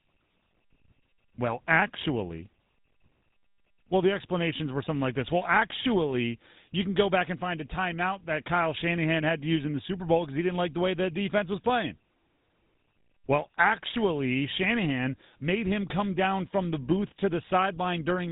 Well, actually, well, the explanations were something like this. Well, actually, you can go back and find a timeout that Kyle Shanahan had to use in the Super Bowl because he didn't like the way the defense was playing. Well, actually, Shanahan made him come down from the booth to the sideline during